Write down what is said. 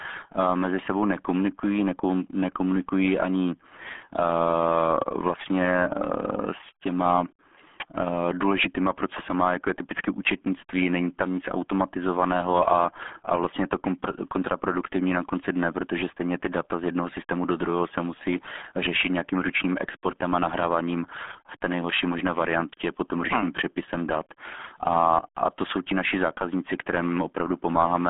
eh, mezi sebou nekomunikují, nekum, nekomunikují ani eh, vlastně s těma Eh, důležitýma procesama, jako je typicky účetnictví, není tam nic automatizovaného a, a vlastně je to kompr- kontraproduktivní na konci dne, protože stejně ty data z jednoho systému do druhého se musí řešit nějakým ručním exportem a nahráváním v té nejhorší možné variantě, potom ručním hmm. přepisem dat. A, a to jsou ti naši zákazníci, kterým opravdu pomáháme